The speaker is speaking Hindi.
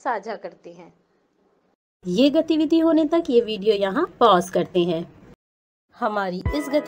साझा करते हैं ये गतिविधि होने तक ये वीडियो यहाँ पॉज करते हैं हमारी इस